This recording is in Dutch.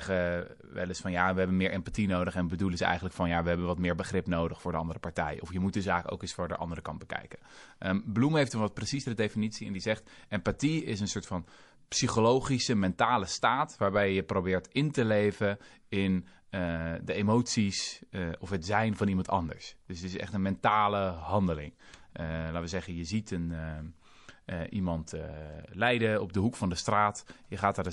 zeggen wel eens van ja, we hebben meer empathie nodig. En bedoelen ze eigenlijk van ja, we hebben wat meer begrip nodig voor de andere partij. Of je moet de zaak ook eens voor de andere kant bekijken. Um, Bloem heeft een wat preciezere definitie en die zegt: empathie is een soort van psychologische, mentale staat. waarbij je probeert in te leven in eh, de emoties eh, of het zijn van iemand anders. Dus het is echt een mentale handeling. Eh, laten we zeggen, je ziet een, eh, eh, iemand lijden op de hoek van de straat. Je gaat daar eens